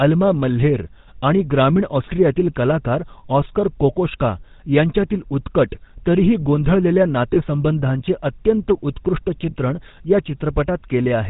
Alma Mahler आणि ग्रामीण ऑस्ट्रियातील कलाकार ऑस्कर कोकोश्का यांच्यातील उत्कट तरीही गोंधळलेल्या नातेसंबंधांचे अत्यंत उत्कृष्ट चित्रण या चित्रपटात केले